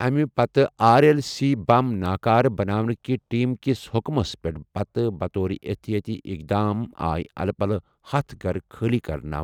اَمہِ پتہٕ R L C بم ناكارٕ بناونٕكہِ ٹیم كِس حٖٗكمس پیٹھ پتہٕ بطورِ احتیٲتی اقدام آے الہٕ پلہٕ ہتھَ گھرٕ خٲلی كرناونہٕ